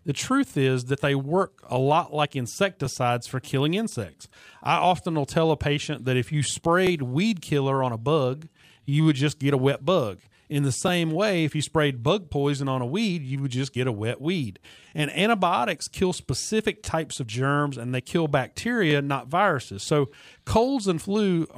The truth is that they work a lot like insecticides for killing insects. I often will tell a patient that if you sprayed weed killer on a bug, you would just get a wet bug. In the same way, if you sprayed bug poison on a weed, you would just get a wet weed. And antibiotics kill specific types of germs and they kill bacteria, not viruses. So colds and flu